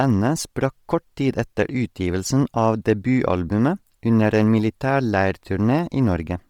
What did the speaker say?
Bandet sprakk kort tid etter utgivelsen av debutalbumet, under en militærleirturné i Norge.